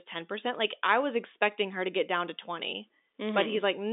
10%. Like, I was expecting her to get down to 20, mm-hmm. but he's like,